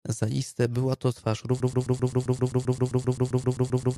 "Zaiste była to twarz równie